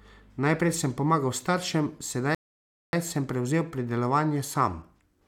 Najprej sem pomagal staršem, sedaj sem prevzel pridelovanje sam.